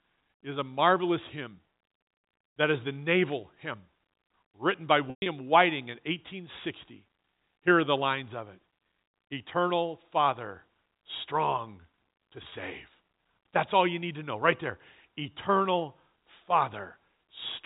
It is a marvelous hymn that is the naval hymn written by William Whiting in 1860. Here are the lines of it Eternal Father, strong to save. That's all you need to know right there. Eternal Father,